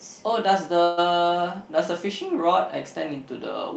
oh does the does the fishing rod extend into the